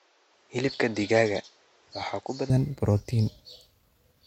Hilibka digaaga waxaa ku badan borotiin.